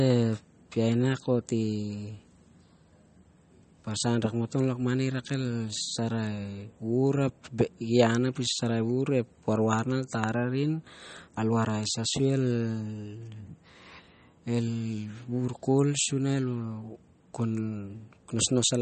tih iahinam, o ti- barsan rak moh tong talang lakman nah irak el sasarai wuvur, ep warwar nah al tari arin, al warai sah sur el, nosnos